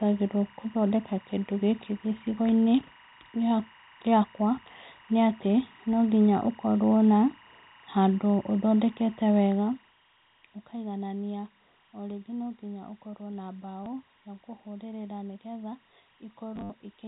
ihũthagĩrwo gũthondeka kĩndũ gĩkĩ gĩcigo-inĩ gĩa gĩakwa, nĩ atĩ, no nginya ũkorwo na handũ ũthondekete wega ũkaiganania, o rĩngĩ no nginya ũkorwo na mbaũ cia kũhũrĩrĩra nĩgetha ikorwo